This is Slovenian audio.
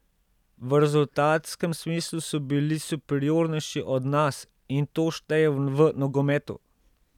V rezultatskem smislu so bili superiornejši od nas, in to šteje v nogometu.